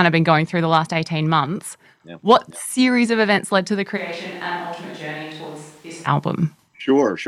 of been going through the last 18 months. What series of events led to the creation and ultimate journey towards this album? Sure,